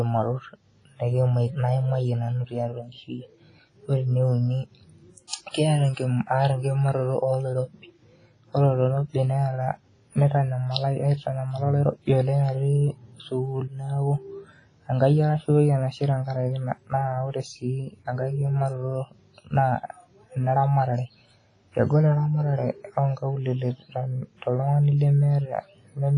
nkiimarot naimayienanu tiatua enkishui ai . Ore ene uni. aata enkimaaroto oloirobi ,ore oloirobi naitanyamala akeyie te sukuul neeku Enkai ake ashukoki enashe tenkaraki ina naa ore sii enkae kiimaroto naa ene ramatare, kegol ena ramatare oo nkaulele toltungani lemeeta toltungani